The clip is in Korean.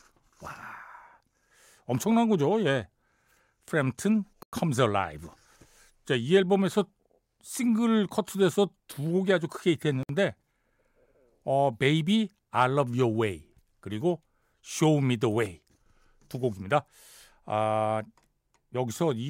와 엄청난 거죠. 예. 프램튼 컴스 라이브. 자, 이 앨범에서 싱글 커트돼서 두 곡이 아주 크게 히트했는데 어, Baby I Love Your Way 그리고 Show Me The Way 두 곡입니다. 아, 여기서